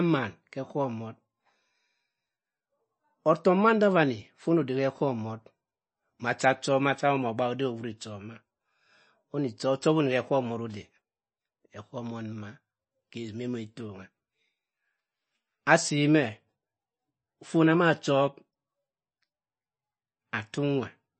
mann ghe etomort. Ofok manda vani, fonode hetomort macha chop macha omono gbak odik ohuri chop. a e. chop oni khe etomort ode, eghomort ndoma, esima ene tongha e. asi meh, fona ma chop, atnnwa